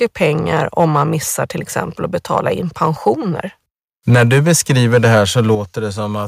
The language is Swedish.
pengar om man missar till exempel att betala in pensioner. När du beskriver det här så låter det som